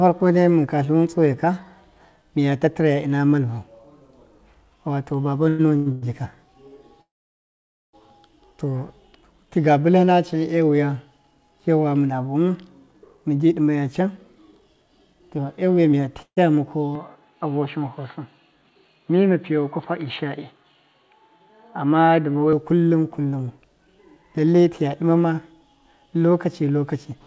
Nafarko dai mɨnka tluwɨntsuweka miya tatɨraya ɨna malvu, wato baba nuwɨn jika, to tiga bɨla can e wuya cewa muna vun mɨnji ɗtmaya can, ewuya miya tɨya mu koh a vuwashɨn husɨ mima piyau kwapa isha. i ama dɨmawe kullɨn- kullɨ mu lele tiya ɗɨmama lokaci lokaci,